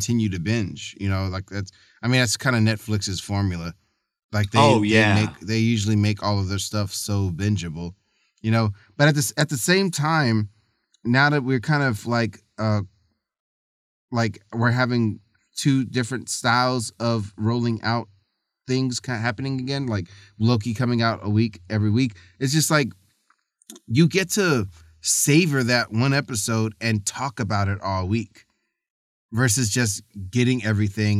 continue to binge. You know, like that's I mean that's kind of Netflix's formula. Like they, oh yeah, they, make, they usually make all of their stuff so bingeable. You know, but at this at the same time, now that we're kind of like uh like we're having two different styles of rolling out things kind of happening again, like Loki coming out a week every week. It's just like you get to savor that one episode and talk about it all week versus just getting everything